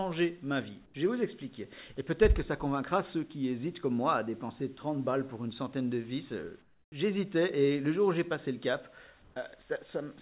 changé ma vie. Je vais vous expliquer. Et peut-être que ça convaincra ceux qui hésitent comme moi à dépenser 30 balles pour une centaine de vis. Euh, j'hésitais et le jour où j'ai passé le cap, euh, ça,